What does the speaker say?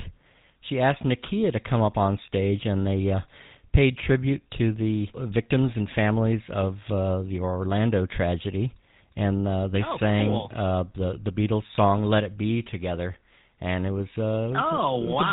she asked Nakia to come up on stage and they uh, paid tribute to the victims and families of uh, the Orlando tragedy. And uh, they oh, sang cool. Uh, the, the Beatles song Let It Be together. And it was, uh, it was oh, a, it was